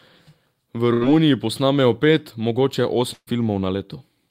V Romuniji posnamejo pet, mogoče osem filmov na leto.